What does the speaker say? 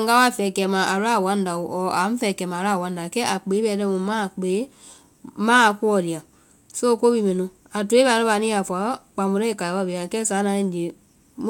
oo ŋga wa fɛɛ kɛima a lɔ a woa ŋna oo ɔɔ a ŋ fɛɛ kɛima a lɔ a woa ŋnda. kɛ a kpee bɛ lɛi mu ŋma a koɔ lia so aa mɛnu. A toe bɛ a nu baa anu ya fɔ, kpãa mu lɔɔ i kaiwɔɔ bhii ma, kɛ sáana waigee mu